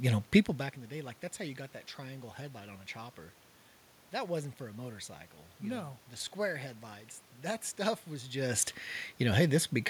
you know, people back in the day, like that's how you got that triangle headlight on a chopper. That wasn't for a motorcycle. You no. Know, the square headlights. That stuff was just, you know, hey, this would be